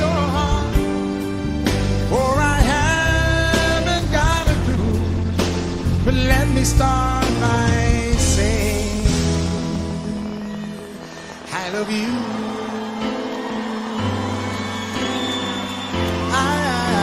of you. I